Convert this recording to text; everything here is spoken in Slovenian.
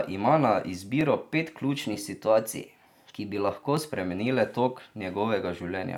ima na izbiro pet ključnih situacij, ki bi lahko spremenile tok njegovega življenja.